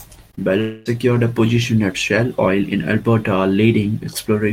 Ballard secured a position at Shell Oil in Alberta, leading exploration